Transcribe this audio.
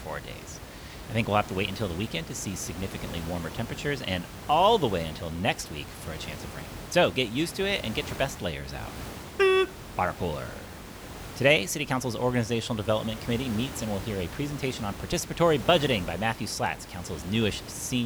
four days. I think we'll have to wait until the weekend to see significantly warmer temperatures, and all the way until next week for a chance of rain. So get used to it and get your best layers out. Water cooler. Today, City Council's Organizational Development Committee meets and will hear a presentation on participatory budgeting by Matthew Slaats, Council's newish Senior